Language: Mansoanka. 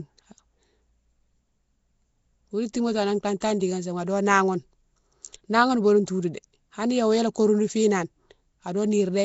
ghounou tibate tou a nantan tagne digane sima ado naghone, naghne nro bodone toudou dé hanni yawo ya lé kouroune finane ado nire